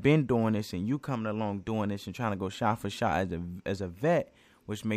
been doing this and you coming along doing this and trying to go shot for shot as a as a vet, which made